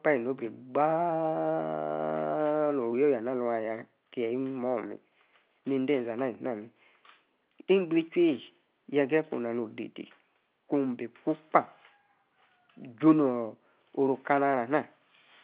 okpahe nobe gbaah no-oyor. ana alor. aya kieyi imimoh ne-ende. eze. ana. ali-zi-na. mer. igbii-echu. eyi ya. geyi koma. no-odede. ku bi ku-kpa. junoru okana-aro. ana.